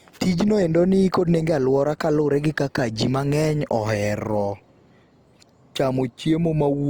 Tijnoendo nikod nengo e aluora kaluor egi kaka jii mangeny ohero chamo chiemo mawuok